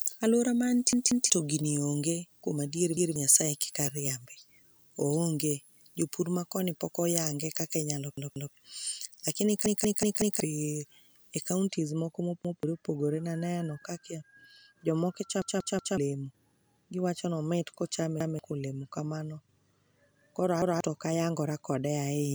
Aluora man antiere to gini onge kuom adieri mar Nyassaye kik ariambi. oonge. Jopur makoni pok oyange kaka inyalo pidhe. Lakini kana awuotho e counties moko mopogore opogore naneno ka jomoko chame kaka olemo giwachoni omit kochame kaka olemo kamano. Koro ato to ok ayangore kode